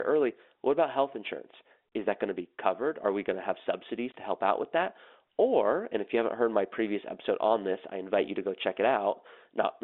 early, what about health insurance? Is that going to be covered? Are we going to have subsidies to help out with that? Or, and if you haven't heard my previous episode on this, I invite you to go check it out. Not